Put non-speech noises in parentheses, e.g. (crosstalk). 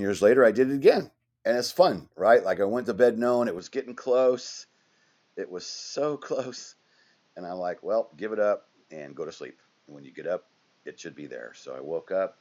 years later, I did it again and it's fun, right? Like I went to bed knowing it was getting close. It was so (laughs) close. And I'm like, well, give it up and go to sleep. And when you get up, it should be there. So I woke up,